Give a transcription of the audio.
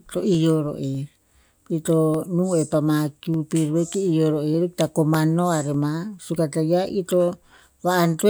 to ioh ro er. Pi to nung er pa ma kiu pir ki ioh ro er ita koman no areh ma. Suk a taia ir to va antoen